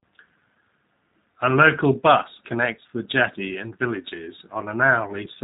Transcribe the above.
A local bus connects the jetty and villages on an hourly